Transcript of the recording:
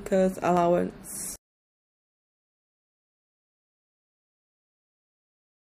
seekers allowance.